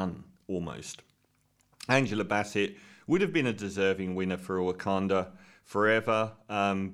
none almost. Angela Bassett would have been a deserving winner for Wakanda forever, um,